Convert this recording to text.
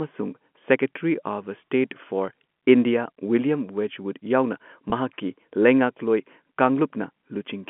ꯑꯃꯁꯨꯡ secretary of state for India, William Wedgwood ꯌꯥꯎꯅ ꯃꯍꯥꯛꯀꯤ ꯂꯩꯉꯥꯛꯂꯣꯏ ꯀꯥꯡꯂꯨꯞꯅ ꯂꯨꯆꯤꯡꯈꯤ꯫